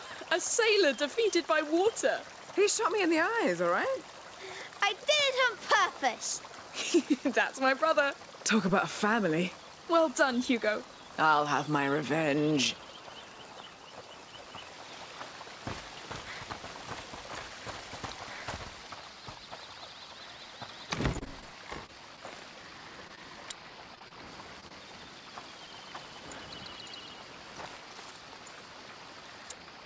a sailor defeated by water. He shot me in the eyes, all right? I did it on purpose. That's my brother. Talk about a family. Well done, Hugo. I'll have my revenge.